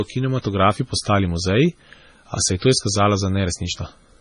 kinematografi postali muzeji, a se je to izkazalo za neresnično.